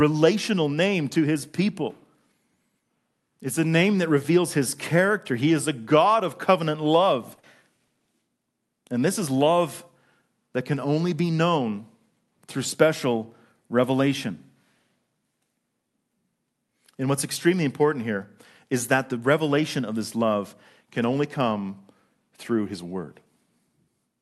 relational name to his people. It's a name that reveals his character. He is a God of covenant love. And this is love that can only be known through special revelation. And what's extremely important here is that the revelation of this love can only come through his word.